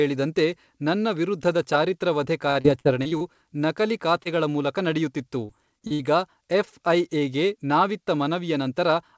ಹೇಳಿದಂತೆ, ನನ್ನ ವಿರುದ್ಧದ ಚಾರಿತ್ರ ವಧೆ ಕಾರ್ಯಾಚರಣೆಯು ನಕಲಿ ಖಾತೆಗಳ ಮೂಲಕ ನಡೆಯುತ್ತಿತ್ತು, ಈಗ ಎಫ್.ಐ.ಎ.ಗೆ ನಾವಿತ್ತ ಮನವಿಯ ನಂತರ